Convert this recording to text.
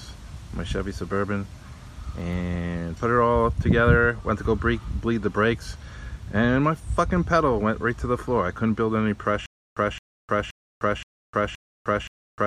my Chevy Suburban, and put it all together, went to go bleed the brakes, and my fucking pedal went right to the floor. I couldn't build any pressure,